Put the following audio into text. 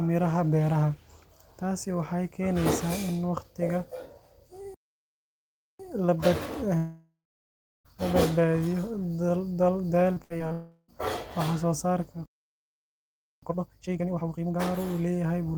miraha beeraha. Taasi waxay keenaysaa in waqtiga la badbaadiyo, daalka yaraado, waxsoosaarkana kordho. Shaygani waxa uu qiimo gaar ah u leeyahay